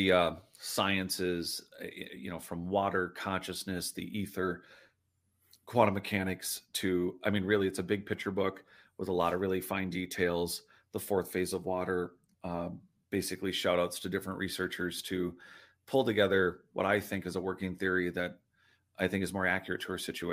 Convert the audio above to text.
uh, sciences you know from water consciousness the ether quantum mechanics to i mean really it's a big picture book with a lot of really fine details the fourth phase of water uh, basically shout outs to different researchers to pull together what i think is a working theory that i think is more accurate to our situation